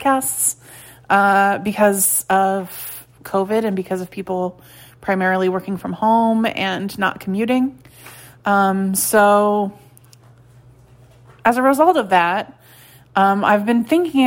podcasts uh, because of COVID and because of people primarily working from home and not commuting. Um, so as a result of that, um, I've been thinking